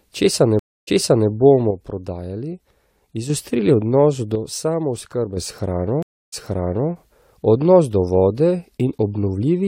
česa ne bomo prodajali, izostriti odnos do samooskrbe s hrano, odnos do vode in obnovljivih